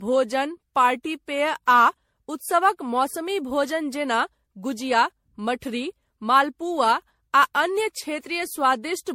भोजन, पार्टी पेय आ उत्सवक मौसमी भोजन जेना गुजिया, मठरी, मालपुआ आ अन्य क्षेत्रीय स्वादिष्ट